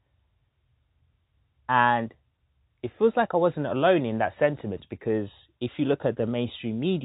And it feels like I wasn't alone in that sentiment because if you look at the mainstream media,